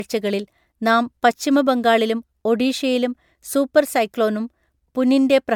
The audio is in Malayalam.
ആഴ്ചകളില്‍ നാം പശ്ചിമബംഗാളിലും ഒഡീഷയിലും സൂപ്പര്‍ സൈക്ലോണും പുനിന്‍റെ